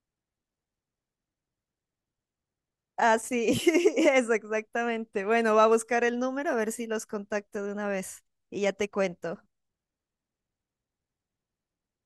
Así es, exactamente. Bueno, va a buscar el número a ver si los contacto de una vez y ya te cuento.